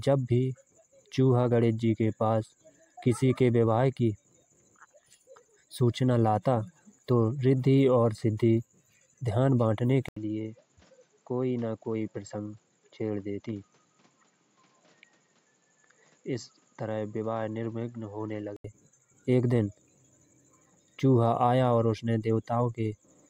जब भी चूहा गणेश जी के पास किसी के विवाह की सूचना लाता तो रिद्धि और सिद्धि ध्यान बांटने के लिए कोई ना कोई प्रसंग छेड़ देती इस तरह विवाह निर्विघ्न होने लगे एक दिन चूहा आया और उसने देवताओं के